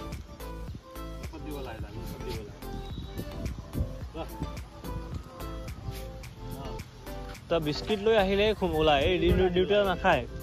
biscuit লৈ আহিলে ওলায় এই দুটা নাখায়